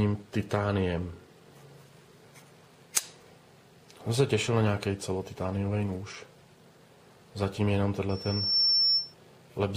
titániem. Jsem se těšil na nějaký celotitániový nůž. Zatím jenom tenhle ten